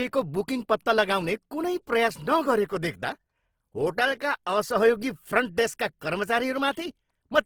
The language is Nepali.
तिरेको बुकिङ पत्ता लगाउने कुनै प्रयास नगरेको देख्दा होटलका असहयोगी फ्रन्ट डेस्कका कर्मचारीहरूमाथि म